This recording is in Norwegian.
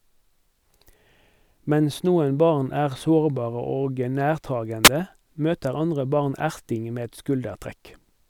Mens noen barn er sårbare og nærtagende, møter andre barn erting med et skuldertrekk.